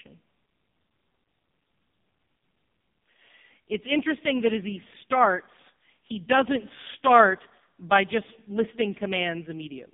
It's interesting that as he starts, he doesn't start by just listing commands immediately.